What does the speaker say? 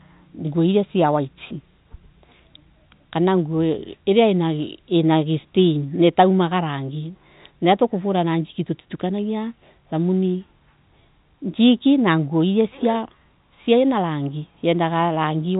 nguo cia white kana ngu ina stain na itaamaga rangi riria tukuvura na njiki tutitukanagia na thamani, njiki na nguo iria ciina rangi ciendaga rangi